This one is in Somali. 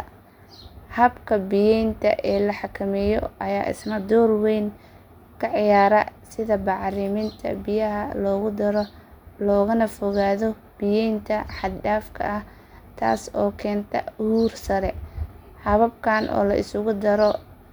Habka biyeynta ee la xakameeyo ayaa isna door weyn ka ciyaara sida bacriminta biyaha loogu daro loogana fogaado biyeynta xad dhaafka ah taas oo keenta huur sare.